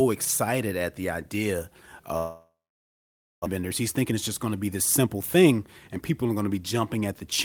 excited at the idea of airbenders. He's thinking it's just going to be this simple thing, and people are going to be jumping at the